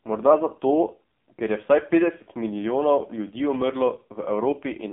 Morda zato, ker je vsaj petdeset milijonov ljudi umrlo v Evropi